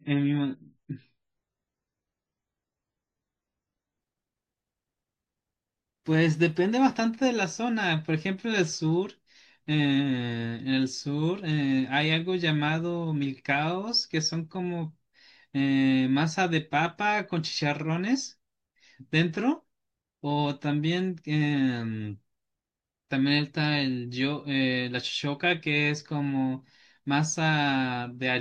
En mi ma- Pues depende bastante de la zona. Por ejemplo, en el sur, eh, en el sur eh, hay algo llamado milcaos, que son como eh, masa de papa con chicharrones dentro, o también em, También está el yo, eh, la shoka, que es como masa de